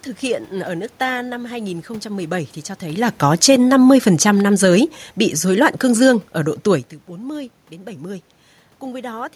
thực hiện ở nước ta năm 2017 thì cho thấy là có trên 50% nam giới bị rối loạn cương dương ở độ tuổi từ 40 đến 70. Cùng với đó